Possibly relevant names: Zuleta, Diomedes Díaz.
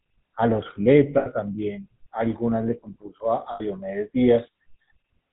a los Zuleta, también algunas le compuso a, Diomedes Díaz,